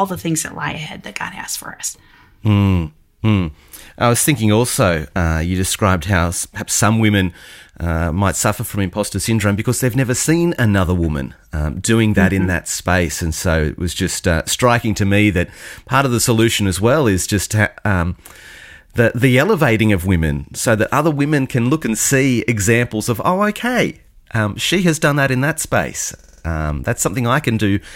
the things that lie ahead that God has for us. Mm, mm. I was thinking also, uh, you described how perhaps some women uh, might suffer from imposter syndrome because they've never seen another woman um, doing that mm-hmm. in that space. And so it was just uh, striking to me that part of the solution as well is just. Ha- um, the, the elevating of women so that other women can look and see examples of, oh, okay, um, she has done that in that space. Um, that's something I can do